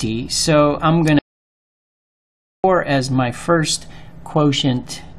so I'm going 4 as my first quotient